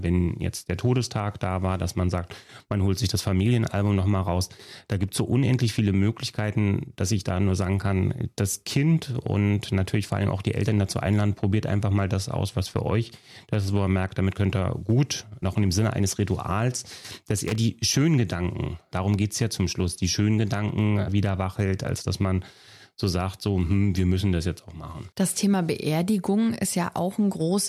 wenn jetzt der Todestag da war, dass man sagt, man holt sich das Familienalbum nochmal raus. Da gibt es so unendlich viele Möglichkeiten, dass ich da nur sagen kann, das Kind und natürlich vor allem auch die Eltern dazu einladen, probiert einfach mal das aus, was für euch das ist, wo man merkt, damit könnt ihr gut, noch in dem Sinne eines Rituals, dass er die schönen Gedanken, darum geht es ja zum Schluss, die schönen Gedanken wieder wachelt, als dass man so sagt, so, hm, wir müssen das jetzt auch machen. Das Thema Beerdigung ist ja auch ein großes